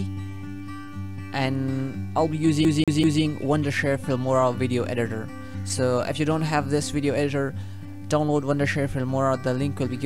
and I'll be using Wondershare Filmora video editor. So if you don't have this video editor, download Wondershare Filmora, the link will be